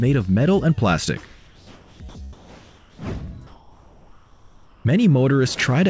made of metal and plastic. Many motorists try to